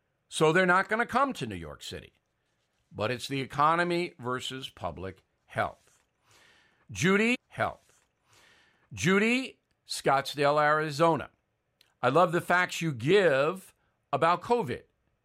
so they're not going to come to New York City. But it's the economy versus public health. Judy, Scottsdale, Arizona. I love the facts you give about COVID.